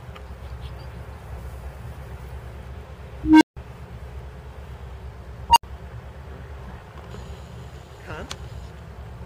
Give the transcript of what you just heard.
Come.